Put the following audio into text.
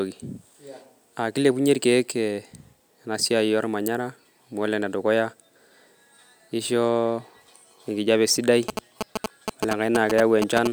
aa kilepunye ilkieek enaa siaai ormanyara amu Ole dukuyaa, kisho enkijape sidai ore lenkae naa keyau enchan,